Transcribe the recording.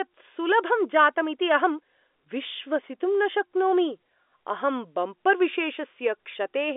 सुलभं जातम् इति अहं विश्वसितुं न शक्नोमि, अहं बम्पर् विशेषस्य क्षतेः